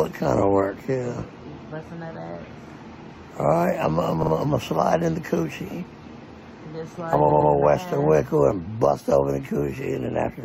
kind of work? Yeah. Busting that ass. All right, I'm I'm I'm gonna slide in the coochie. I'm a Western Wickle and bust over the coochie, and then after